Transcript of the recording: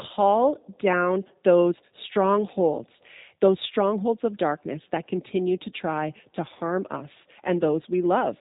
call down those strongholds, those strongholds of darkness that continue to try to harm us and those we love.